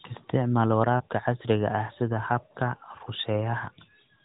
Isticmaal waraabka casriga ah sida habka rusheeyaha.